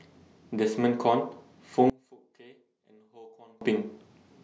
Desmond Kon Foong Fook Kay and Ho Kwon Ping